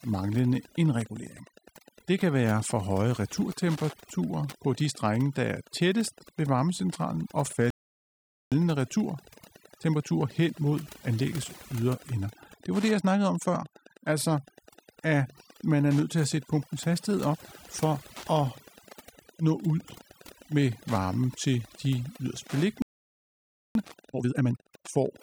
manglende indregulering. Det kan være for høje returtemperaturer på de strenge, der er tættest ved varmecentralen, og faldende returtemperaturer hen mod anlæggets ydre ender. Det var det, jeg snakkede om før. Altså, at man er nødt til at sætte pumpens hastighed op for at nå ud med varmen til de yderst beliggende, hvorved at man får